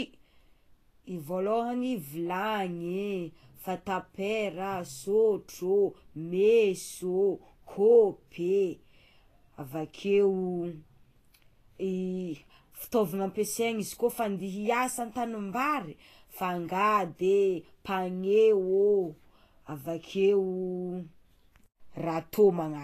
voalohany vilany, fatapera, sôtrô, meso, kaopy e, avakeo, i fitaovana ampiasaina izy kôfa efa hiasa an-tanimbary: fangady e, mpane ô, avakeo, ratô